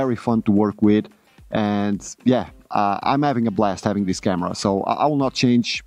fun to work with. And yeah, uh, I'm having a blast having this camera. So I, I will not change